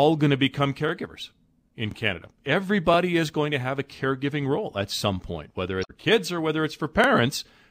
all going to become caregivers in Canada. Everybody is going to have a caregiving role at some point, whether kids or whether it's for parents.